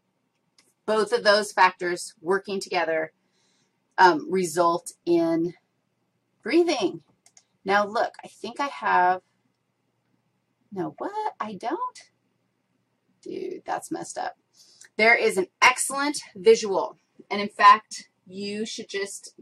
Both of those factors working together um, result in breathing. Now, look, I think I have, no, what? I don't? Dude, that's messed up. There is an excellent visual, and in fact, you should just